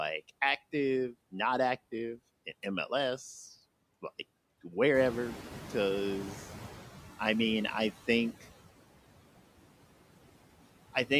like active not active in mls like wherever. Because, I mean, I think, I think